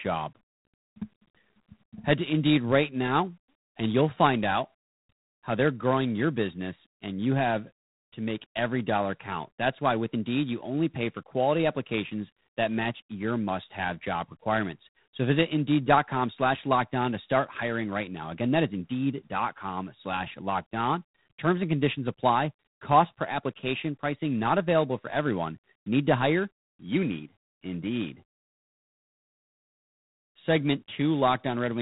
job. Head to Indeed right now and you'll find out how they're growing your business and you have to make every dollar count. That's why with Indeed, you only pay for quality applications that match your must-have job requirements. So visit Indeed.com slash lockdown to start hiring right now. Again, that is Indeed.com slash lockdown. Terms and conditions apply. Cost per application pricing not available for everyone. Need to hire? You need Indeed. Segment two, Locked On Red